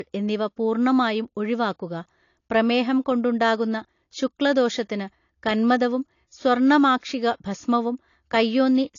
എന്നിവ പൂർണമായും ഒഴിവാക്കുക പ്രമേഹം കൊണ്ടുണ്ടാകുന്ന ശുക്ല ദോഷത്തിനു കന്മദവും സ്വർണമാക്ഷിക ഭസ്മവും കൈയ്യോന്നി